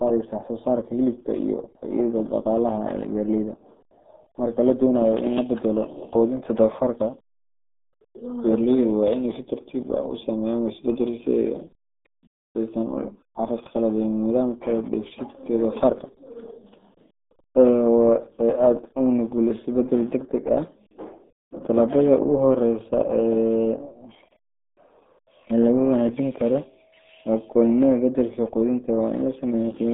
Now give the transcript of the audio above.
qaadaysa wax-soo-saarka hilibka iyo faa’iidada dhaqaalaha ee beeraleyda. Marka la doonayo in la beddelo quudinta doofarka, beeraleydu waa inay si tartiib ah u sameeyaan isbeddelka si aysan u carqaladeynin nidaamka dheefshiidka ee doofarka, oo aad ugu nugul isbeddel degdeg ah. Tallaabada ugu horreysa ee lagu wanaajin karo wax ku oolnimada beddelka quudinta waa in la sameeyo